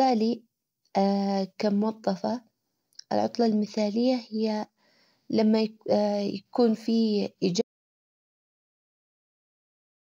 لي اه كموظفة العطلة المثالية هي لما اه يكون في اجازة البيت